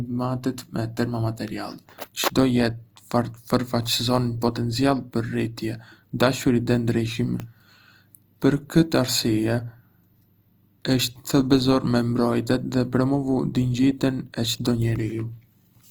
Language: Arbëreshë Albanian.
të matet me terma materiale. Çdo jetë përfaçëson një potencial për rritje, dashuri dhe ndryshim. Për këtë arsye, është thelbësore me mbrojtë dhe promovu dinjitetin e çdo njeriu.